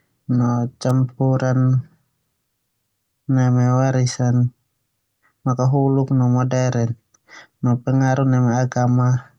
campuran neme warisan makahukuk no modern no pengaruh neme agama